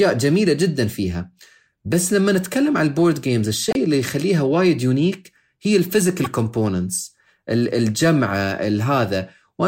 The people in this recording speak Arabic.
جميله جدا فيها بس لما نتكلم عن البورد جيمز الشيء اللي يخليها وايد يونيك هي الفيزيكال كومبوننتس الجمعه الهذا وانا